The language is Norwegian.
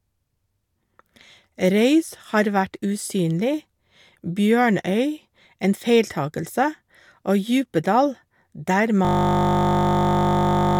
Røys har vært usynlig, Bjørnøy en feiltakelse og Djupedal - der